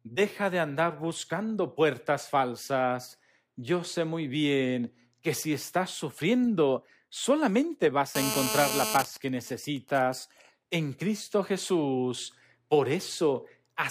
deja de andar buscando puertas falsas. Yo sé muy bien que si estás sufriendo, solamente vas a encontrar la paz que necesitas en Cristo Jesús. Por eso,